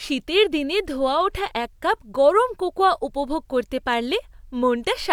শীতের দিন ধোঁয়া ওঠা এক কাপ গরম কোকোয়া উপভোগ করতে পারলে মনটা